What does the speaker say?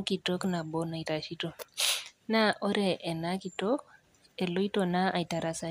enkitok nabo naitashito . Naa ore ena kitok, naa eloito naa aitarasaki